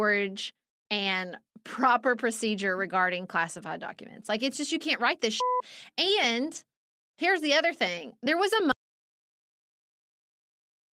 storage and proper procedure regarding classified documents. Like it's just you can't write this. Shit. And here's the other thing: there was a